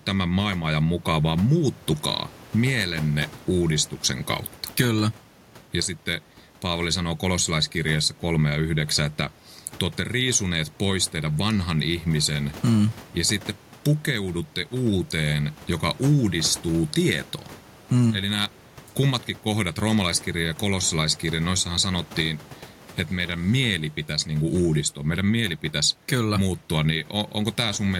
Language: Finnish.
tämän ajan mukaan, vaan muuttukaa mielenne uudistuksen kautta. Kyllä. Ja sitten Paavali sanoo kolossalaiskirjeessä 3 ja 9, että te olette riisuneet pois teidän vanhan ihmisen mm. ja sitten pukeudutte uuteen, joka uudistuu tietoon. Mm. Eli nämä kummatkin kohdat, roomalaiskirja ja kolossalaiskirja, noissahan sanottiin, että meidän mieli pitäisi niinku uudistua, meidän mieli pitäisi Kyllä. muuttua, niin on, onko tämä sun